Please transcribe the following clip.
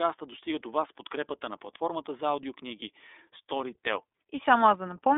достига до вас с подкрепата на платформата за аудиокниги Storytel. И само аз да напомня,